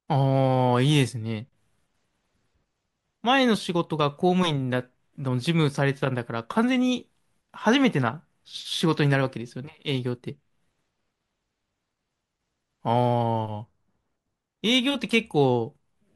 ああ、いいですね。前の仕事が公務員だ、の事務されてたんだから、完全に初めてな仕事になるわけですよね。営業って。ああ。営業って結構、